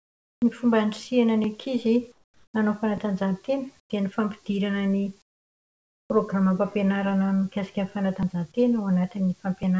Ny fomba andrisihana ny ankizy hanao fanatanjahantena dia ny fampidirana ny programam-pampianarana mikasika ny fanatanjahantena ao anatin'ny fampianarana.